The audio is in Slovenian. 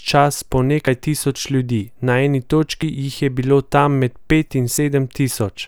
čas po nekaj tisoč ljudi, na eni točki jih je bilo tam med pet in sedem tisoč.